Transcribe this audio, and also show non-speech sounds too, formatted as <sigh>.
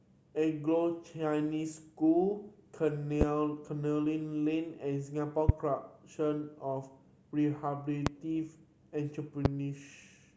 Anglo Chinese School <unintelligible> Canning Lane and Singapore Corporation of <unintelligible>